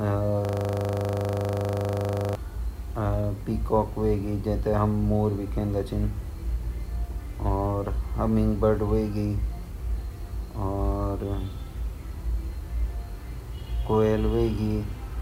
छिन अर ऑस्ट्रिच छिन ऑस्ट्रिच भोत मुश्किल से मिलदा दुनिया मा।